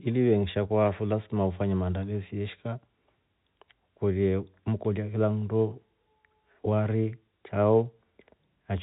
Ili ive nsha lasima ufanye maandalisi yeshika mkolye kilanndo wari, chao na